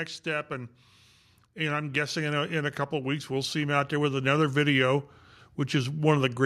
step, and and I'm guessing in a, in a couple of weeks we'll see him out there with another video, which is one of the great